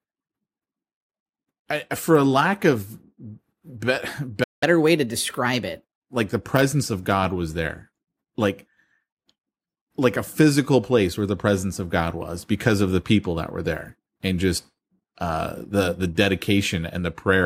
I, for a lack of be- better way to describe it, like the presence of God was there, like like a physical place where the presence of God was because of the people that were there and just uh, the the dedication and the prayer